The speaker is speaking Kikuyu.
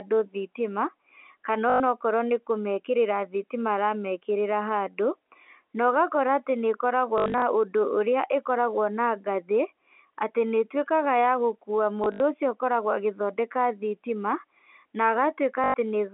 andũ thitima, kana onokorwo nĩ kũmekĩrĩra thitima aramekĩrĩra handũ. Na ũgakora atĩ nĩ ĩkoragwo na ũndũ ũrĩa ĩkoragwo na ngathĩ, atĩ nĩ ĩtuĩkaga ya gũkuua mũndũ ũcio ũkoragwo agĩthondeka thitima, na agatuĩka atĩ nĩ